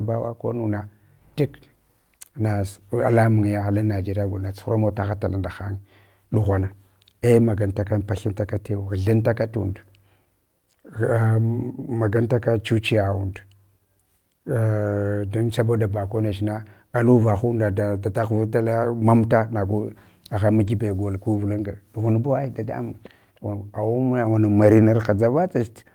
yarubawa ko nuna duk nas alamunya alan nigeria golna tsuhuramun a tagha tala ndahan ɗughana ei magatakan pahyanta ka tew ghthantaka und am magantaka chuchiya und, a donsaboda bako nechna anuva hinda da daghvutala mamta nagu, agha makibe gol guvulunta, ɗughunbuwai da damuri dughan, awa awanamarin narha ndzava tach